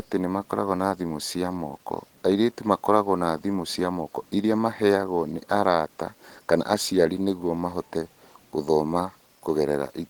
atĩ nĩ makoragwo na thimũ cia moko, airĩtu makoragwo na thimũ cia moko iria maheagwo nĩ arata kana aciari nĩguo mahote gũthoma kũgerera